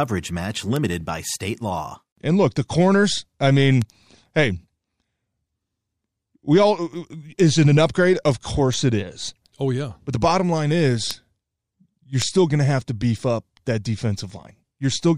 coverage match limited by state law. And look, the corners, I mean, hey, we all, is it an upgrade? Of course it is. Oh, yeah. But the bottom line is, you're still going to have to beef up that defensive line. You're still